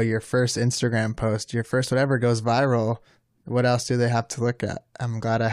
your first Instagram post, your first whatever goes viral. What else do they have to look at? I'm glad I